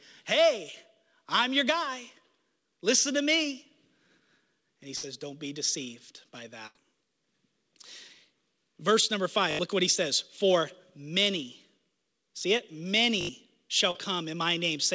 Hey, I'm your guy. Listen to me. And he says, Don't be deceived by that. Verse number five, look what he says For many, see it? Many shall come in my name, saying,